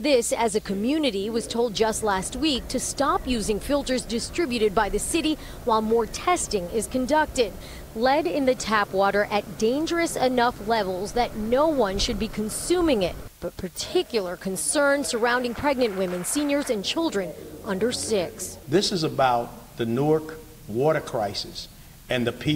This, as a community, was told just last week to stop using filters distributed by the city while more testing is conducted lead in the tap water at dangerous enough levels that no one should be consuming it, but particular concern surrounding pregnant women, seniors, and children under six. This is about the Newark water crisis and the